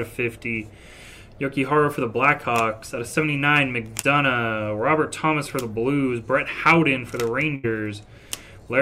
of 50. Jokiharju for the Blackhawks. Out of 79, McDonagh. Robert Thomas for the Blues. Brett Howden for the Rangers. Larry